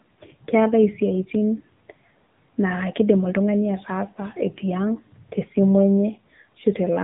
keetae isiatin naa kidim oltungani ataasa tiang tesimu enye ashu